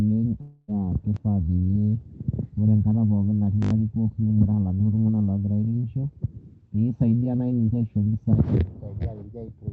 oleng ashua kifaa peyie wore enkata pookin natii ilarikok ninguraa iladuo tunganak ogira airemisho peyie isaidia nai ninje aisho impisai, naisaidia ninje aitoi